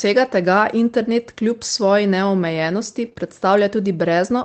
vsega tega internet kljub svoji neomejenosti predstavlja tudi brezno,